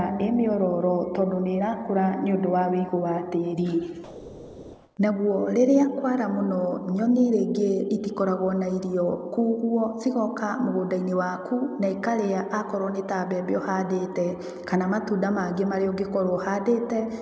ĩ mĩororo tondũ nĩĩrakũra nĩũndũ wa ũigũ wa tĩrĩ. Naguo rĩrĩa kwara mũno nyoni rĩngĩ itikoragwo na irio koguo cigoka mũgũndainĩ waku na ikarĩa akorwo nĩ mbembe ũhandĩte, kana matunda mangĩ marĩa ũngĩkorwo ũhandĩte